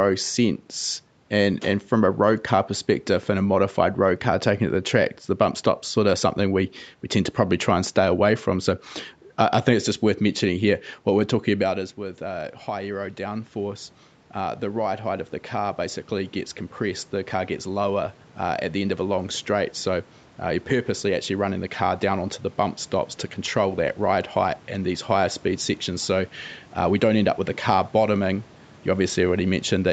sense. And, and from a road car perspective and a modified road car taking it to the tracks, the bump stops sort of something we, we tend to probably try and stay away from. So I think it's just worth mentioning here. What we're talking about is with uh, high aero downforce, uh, the ride height of the car basically gets compressed. The car gets lower uh, at the end of a long straight. So uh, you're purposely actually running the car down onto the bump stops to control that ride height and these higher speed sections. So uh, we don't end up with the car bottoming you obviously already mentioned